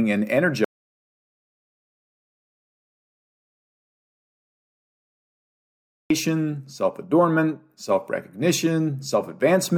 and energizing gratification, self adornment, self recognition, self advancement.